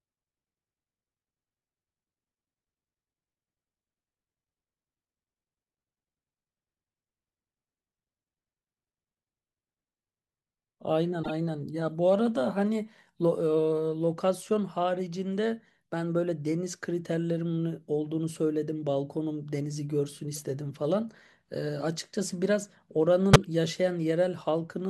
Aynen aynen. Ya bu arada hani lo- e, lokasyon haricinde ben böyle deniz kriterlerimin olduğunu söyledim. Balkonum denizi görsün istedim falan. E, açıkçası biraz oranın yaşayan yerel halkının